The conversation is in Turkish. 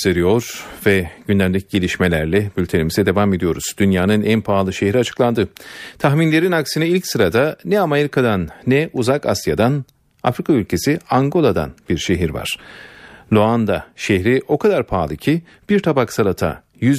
gösteriyor ve gündemdeki gelişmelerle bültenimize devam ediyoruz. Dünyanın en pahalı şehri açıklandı. Tahminlerin aksine ilk sırada ne Amerika'dan ne Uzak Asya'dan Afrika ülkesi Angola'dan bir şehir var. Luanda şehri o kadar pahalı ki bir tabak salata 100